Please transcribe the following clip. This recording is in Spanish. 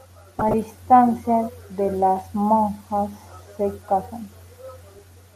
A instancias de las monjas se casan.